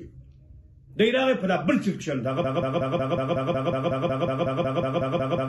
سي دیره پر ابل سیټ کې شلل هغه